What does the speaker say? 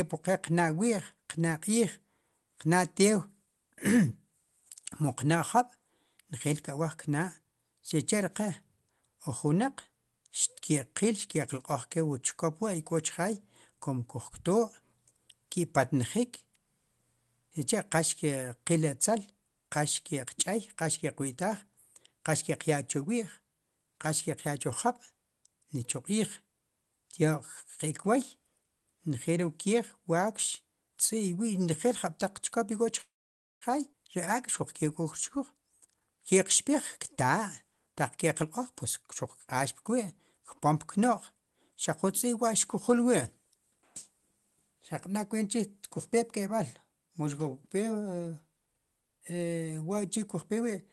kipwu ke kna' wi'j kna' q'iij qna' tew mu qna' jab' nejel ke awaj kn'a sicha ri ke uj wnaq xkeqil xkeqlq'oj kewu chkop wa ik'o chjaay kumo kujkto' ki' patnij sicha' qa xkeqil etzel qa xkeqch'ey qa xke'q witaaj qa xkeqya'n chu wi'j qa xkeq'ya'n chu jab' ni chu q'iij tioq ki' kwoy nejeel re wu keej wakx tz'i' nejel ri jab'taq chkop ik'o chjaay ri ak' xuq ke k'o kchkuj ke'q xb'ij ktaa' taq ke'qlq'o pues xuq kq'ax pqwi' kpon pikno'j xaq ju tz'i' wa xkujulwi' xaq qb'na' kuent chriij xkujpe pk'eyb'al mu xkujpe wachi xkujpe wi'